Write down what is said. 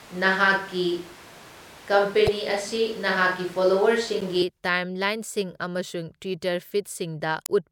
ꯅꯍꯥꯛꯀꯤ ꯀꯝꯄꯦꯅꯤ ꯑꯁꯤ ꯅꯍꯥꯛꯀꯤ ꯐꯣꯂꯣꯋꯔꯁꯤꯡꯒꯤ ꯇꯥꯏꯝꯂꯥꯏꯟꯁꯤꯡ ꯑꯃꯁꯨꯡ ꯇ꯭ꯋꯤꯇꯔ ꯐꯤꯗꯁꯤꯡꯗ ꯎꯠꯄ